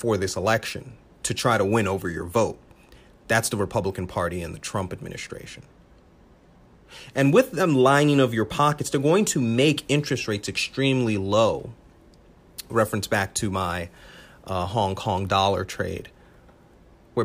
this election to try to win over your vote. That's the Republican Party and the Trump administration. And with them lining of your pockets, they're going to make interest rates extremely low. Reference back to my uh, Hong Kong dollar trade, where